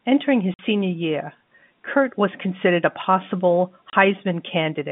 Entering his senior year, Kurt was considered a possible Heisman candidate.